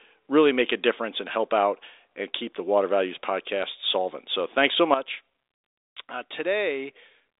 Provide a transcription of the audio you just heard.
really make a difference and help out and keep the Water Values podcast solvent. So thanks so much. Uh, today